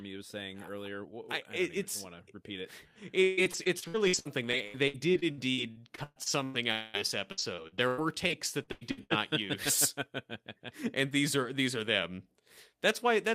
he was saying earlier. I, I it's want to repeat it. it. It's it's really something they they did indeed cut something this episode. There were takes that they did not use, and these are these are them. That's why that's